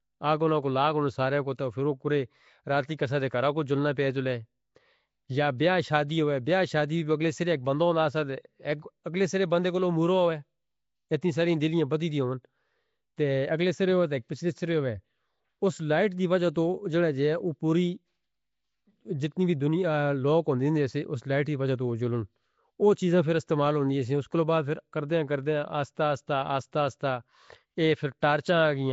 آگوں گا گل آگوں سارے کو تو فیر ہوک کرے رات ہی کسے دے کرہ کو جلنا پیے جلے یا بیاہ شادی ہوئے بیاہ شادی بھی اگلے سرے ایک بندہ ہونا آسک اگلے سرے بندے کو لو مورو ہوئے اتنی ساری دلین بدی دی ہوند تے اگلے سرے ہوئے تے پچھلے سرے ہوئے اس لائٹ دی وجہ تو جڑے جیہاں اتنی پوری جتنی بھی دنیا لوک ہوندی ہیں جیسے اس لائٹ ہی وجہ تو جلن اوہ چیزیں پھر استعمال ہوندی ہیں۔ اس کے بعد پھر کردیاں کردیاں آستا آستا آستا آستا پھر تارچہ آ گی